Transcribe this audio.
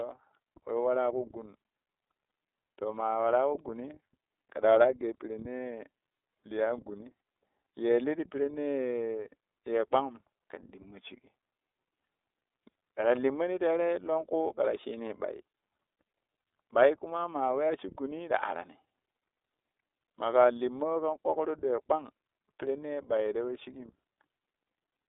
koo ye waraa ku gun to maa waraa ku guni kɛ ta waraa gee pirenee liyaan guni ye li ti pirennee ye kpangum limmo shigi kɛ ta limmoni tere longku kɛ ta shini ɓai ɓai kuma maa wa weya shik guni ta arani maƙa limmo kɛn kokro ɗoi kpang pirennee ɓai a ta we shigim